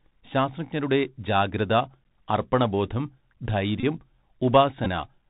ശാസ്ത്രജ്ഞരുടെ ജാഗ്രത, അർപ്പണബോധം, ധൈര്യം, ഉപാസന,